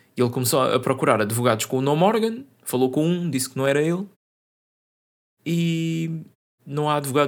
E ele começou a procurar advogados com o nome Organ, falou com um, disse que não era ele. E não há advogados